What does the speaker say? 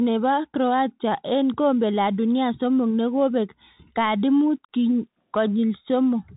nebo Croatia en kombe la dunia somok ne kobek kadi mut konyik somok.